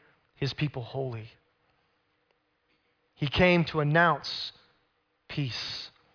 his people holy. He came to announce peace,